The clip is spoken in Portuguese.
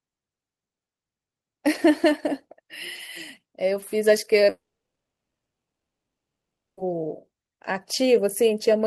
É, Eu fiz, acho que muito ativo, assim, tinha